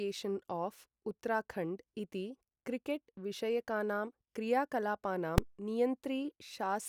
of Uttarakhand इति cricket विषयकानां क्रियाकलापानां नियन्त्री